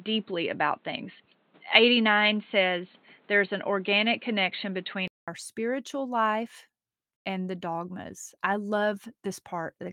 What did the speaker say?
deeply about things. 89 says there's an organic connection between our spiritual life and the dogmas. I love this part of the